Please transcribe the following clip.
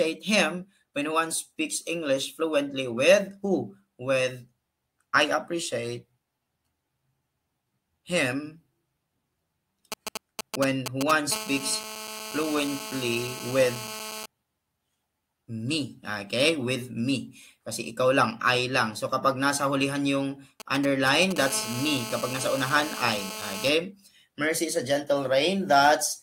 him when Juan speaks English fluently with who? with I appreciate him when Juan speaks fluently with me. Okay? With me. Kasi ikaw lang, I lang. So kapag nasa hulihan yung underline, that's me. Kapag nasa unahan, I. Okay? Mercy is a gentle rain. That's